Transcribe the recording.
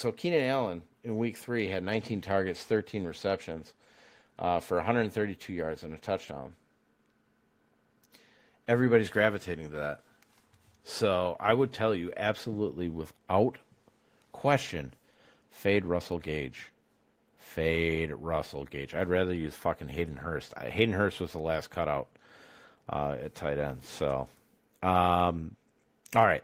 so Keenan Allen in week three had 19 targets, 13 receptions uh, for 132 yards and a touchdown. Everybody's gravitating to that. So I would tell you absolutely without question, fade Russell Gage. Fade Russell Gage. I'd rather use fucking Hayden Hurst. Hayden Hurst was the last cutout uh, at tight end. So, um, all right.